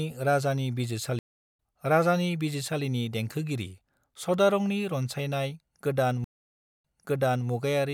राजानि बिजिरसालियाव राजानि बिजिरसालिनि देंखोगिरि सादारंनि रनसायनाय गोदान मुगायारि